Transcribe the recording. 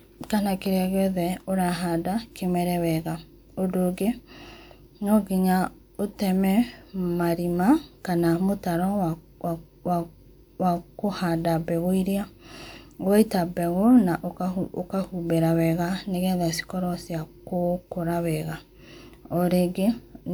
kana kĩrĩa gĩothe ũrahanda kĩmere wega, ũndũ ũgĩ no ngĩnya ũteme marĩma kana mũtaro wa kũhanda mbegũ iria, ũgaĩta mbegũ na ũkahũmbĩra wega, nĩgetha cikorwo cia gũkũra wega. O rĩngĩ